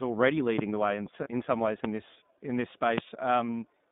already leading the way in, in some ways in this in this space. Um,